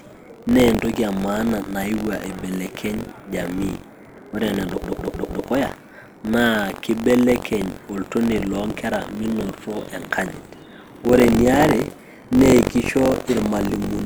naa entoki emaana nayeuo aibelekeny' [csjamii, ore ene dukuya naa kibelekeny' oltoniei loonkera minoto enkanyit ore eniare naa ekisho irmalimuni